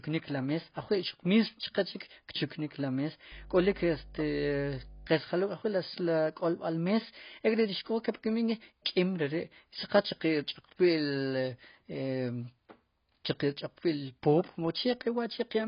kchuknik la mees xuq mismo chqe chik kchuknik la mees k'olik qesjelul k'ajwi' li k'ob'al mees ek're ri xk'kepli kimb'iij ink'i k'im re ri si qal chu qe rch'oqpil, xch'oq pil poop mu che wa'tlo chi'